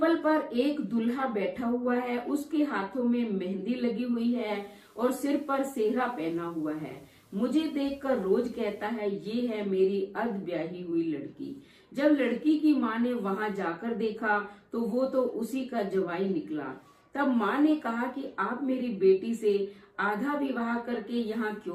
पर एक दुल्हा बैठा हुआ है उसके हाथों में मेहंदी लगी हुई है और सिर पर सेहरा पहना हुआ है मुझे देखकर रोज कहता है ये है मेरी अर्ध ब्याही हुई लड़की जब लड़की की माँ ने वहां जाकर देखा तो वो तो उसी का जवाई निकला तब माँ ने कहा कि आप मेरी बेटी से आधा विवाह करके यहाँ क्यों